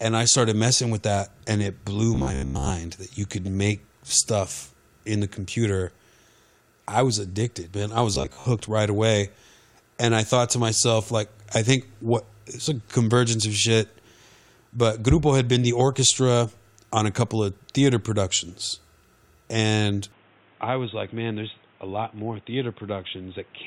And I started messing with that, and it blew my mind that you could make stuff in the computer. I was addicted, man. I was like hooked right away. And I thought to myself, like, I think what it's a convergence of shit but Grupo had been the orchestra on a couple of theater productions. And I was like, man, there's a lot more theater productions that